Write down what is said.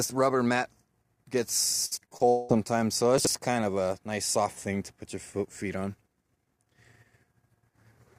rubber mat gets cold sometimes, so it's just kind of a nice soft thing to put your foot, feet on.